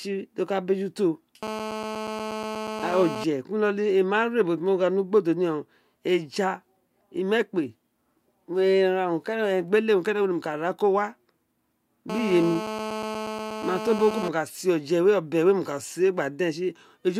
tsi dí o ka o ka gbeyun to a ra o le kun ilolo mo ma re ubo temí gha ní ugbóródo ni yon ime̠kpe mo ra urun kẹnẹkuta gba ra ko wa gbi iyemi mo ma to ubo we ọbẹ mo ka se gba dẹ ni esi eju